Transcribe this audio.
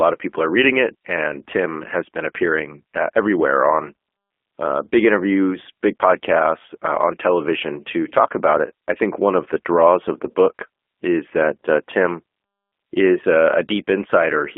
lot of people are reading it, and Tim has been appearing uh, everywhere on uh, big interviews, big podcasts, uh, on television to talk about it. I think one of the draws of the book is that uh, Tim is a, a deep insider.